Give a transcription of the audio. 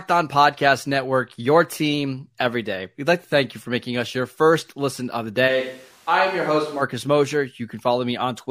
On Podcast Network, your team every day. We'd like to thank you for making us your first listen of the day. I am your host, Marcus Mosher. You can follow me on